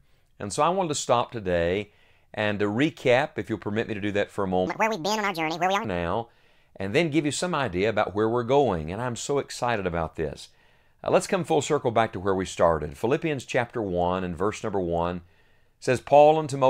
and so I wanted to stop today and to recap, if you'll permit me to do that for a moment, where we've been on our journey, where we are now, and then give you some idea about where we're going. And I'm so excited about this. Now, uh, let's come full circle back to where we started. Philippians chapter 1 and verse number 1 says, Paul and